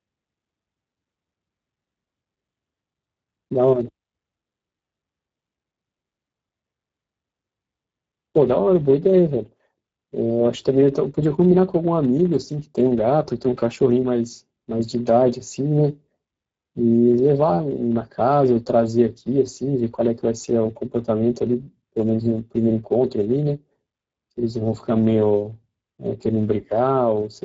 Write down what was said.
Da hora. Pô, da hora, boa ideia, velho. É, Eu acho que também eu, to- eu podia combinar com algum amigo, assim, que tem um gato, tem um cachorrinho mais, mais de idade, assim, né? E levar um na casa, ou trazer aqui, assim, ver qual é que vai ser o comportamento ali, pelo menos no primeiro encontro ali, né? Se eles não vão ficar meio, é, querendo brigar, ou sei